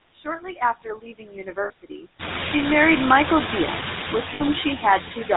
Shortly after leaving university she married Michael Dias, with whom she had two